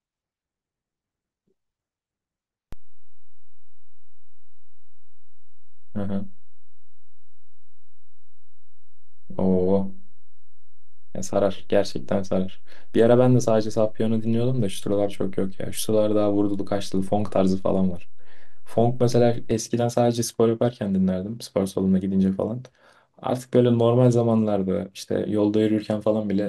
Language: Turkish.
Hı hı. Oo. Ya sarar. Gerçekten sarar. Bir ara ben de sadece saf piyano dinliyordum da şu sıralar çok yok ya. Şu sıralar daha vurdulu kaçtılı funk tarzı falan var. Funk mesela eskiden sadece spor yaparken dinlerdim. Spor salonuna gidince falan. Artık böyle normal zamanlarda işte yolda yürürken falan bile